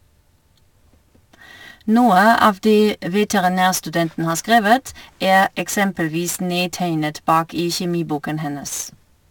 Noe av det veterinærstudenten har skrevet, er eksempelvis nedtegnet bak i kjemiboken hennes.